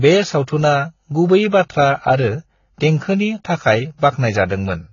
बे सावथुना गुबै बाथ्रा आरो देंखोनि थाखाय बाखनायजादोंमोन।